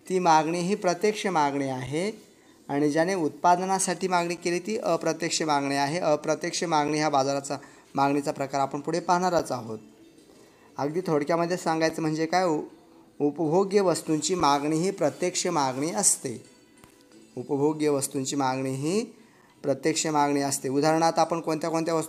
ती मागणी ही प्रत्यक्ष मागणी आहे आणि ज्याने उत्पादनासाठी मागणी केली ती अप्रत्यक्ष मागणी आहे अप्रत्यक्ष मागणी हा बाजाराचा मागणीचा प्रकार आपण पुढे पाहणारच आहोत अगदी थोडक्यामध्ये सांगायचं म्हणजे काय उपभोग्य वस्तूंची मागणी ही प्रत्यक्ष मागणी असते उपभोग्य वस्तूंची मागणी ही प्रत्यक्ष मागणी असते उदाहरणार्थ आपण कोणत्या कोणत्या